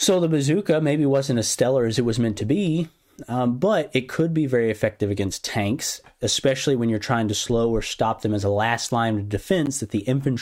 So the bazooka maybe wasn't as stellar as it was meant to be, um, but it could be very effective against tanks, especially when you're trying to slow or stop them as a last line of defense that the infantry